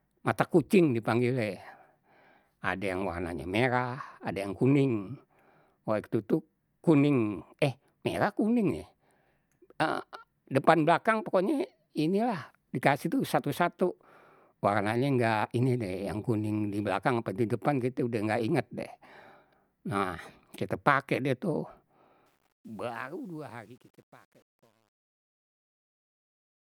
Mata kucing dipanggilnye, ade yang warnanye merah ade yang kuning, waktu tu kuning eh merah kuning ye, e depan belakang pokoknye inilah dikasih tu satu-satu, warnanye nggak ini deh yang kuning belakang apa didepan kite udah nggak inget deh. Nah kita pake deh tu, baru dua hari kita pake sekolah mata kucingnye